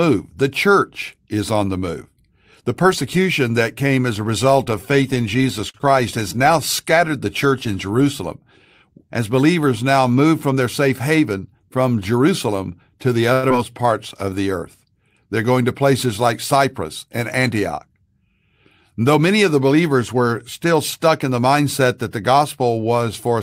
move. The church is on the move. The persecution that came as a result of faith in Jesus Christ has now scattered the church in Jerusalem, as believers now move from their safe haven from Jerusalem to the uttermost parts of the earth. They're going to places like Cyprus and Antioch. Though many of the believers were still stuck in the mindset that the gospel was for a